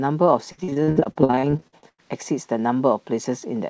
number of citizens applying exceeds the number of places in that